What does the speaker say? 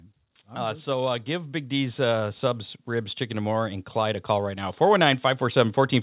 uh, so uh, give Big D's uh, subs, ribs, chicken, and more and Clyde a call right now 419 547 1444